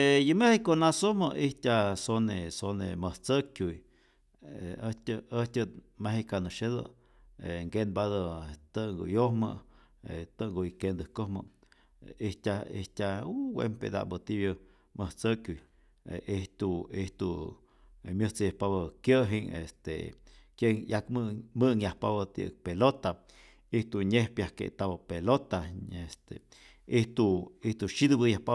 Eee yä mexico nasojmä ijtyaj sone sone mäjtzäkyuy, ee äjtyä äjtyät mexicanusyetä e nkenpatä tä'nhkuy'yojmä je tä'nhkuy kentäjkojmä, e ijtyaj ijtyaj uuuujjj wempeta'mpä tiyä mäjtzyäkyuy e ijtu ijtu je myäjtzäyajpapä kyä'jinh, este kyä'ji'k 'yak mä'nh mä'nhyajpapä ti'yäk pelota, ijtu nyejpyajke'tapä pelota, ee este ijtu ijtu syitupä'yajpapä